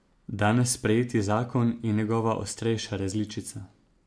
Danes sprejeti zakon je njegova ostrejša različica.